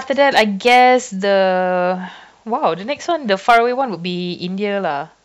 after that I guess the !wow! the next one the faraway one would be India lah